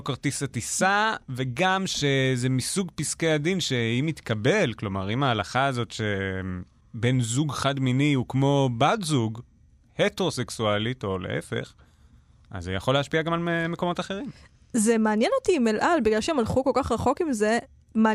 כרטיס הטיסה, וגם שזה מסוג פסקי הדין שאם יתקבל, כלומר, אם ההלכה הזאת שבן זוג חד-מיני הוא כמו בת זוג, הטרוסקסואלית, או להפך, אז זה יכול להשפיע גם על מקומות אחרים. זה מעניין אותי אם אל על, בגלל שהם הלכו כל כך רחוק עם זה, מעניין